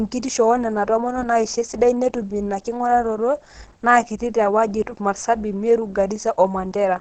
enkitishu oonena tomonok naaisho esidai netum ina king'uraroto naa kiti te wajir, marsabit, meru garisa o mandera